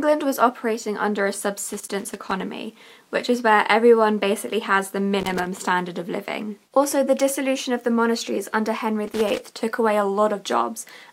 England was operating under a subsistence economy, which is where everyone basically has the minimum standard of living. Also, the dissolution of the monasteries under Henry VIII took away a lot of jobs